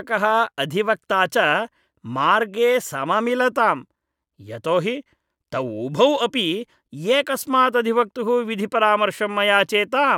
अधिवक्ता च मार्गे सममिलताम्, यतोहि तौ उभौ अपि एकस्मात् अधिवक्तुः विधिपरामर्शम् अयाचेताम्।